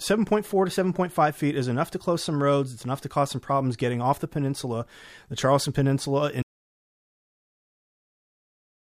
7.4 to 7.5 feet is enough to close some roads. It's enough to cause some problems getting off the peninsula, the Charleston Peninsula,